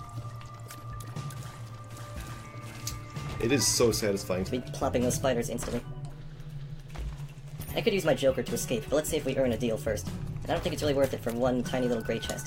It is so satisfying to be plopping those spiders instantly. I could use my Joker to escape, but let's see if we earn a deal first. And I don't think it's really worth it for one tiny little grey chest.